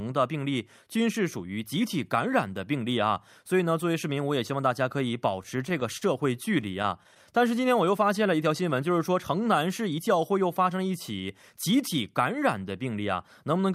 的病例均是属于集体感染的病例啊，所以呢，作为市民，我也希望大家可以保持这个社会距离啊。但是今天我又发现了一条新闻，就是说城南市一教会又发生了一起集体感染的病例啊，能不能给